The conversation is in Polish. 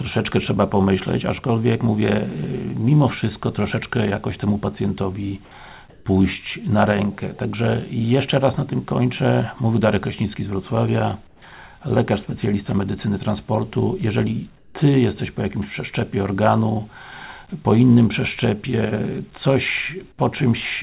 troszeczkę trzeba pomyśleć, aczkolwiek mówię, y, mimo wszystko troszeczkę jakoś temu pacjentowi pójść na rękę. Także jeszcze raz na tym kończę. Mówił Darek Kraśnicki z Wrocławia, lekarz specjalista medycyny transportu. Jeżeli Ty jesteś po jakimś przeszczepie organu, po innym przeszczepie, coś po czymś,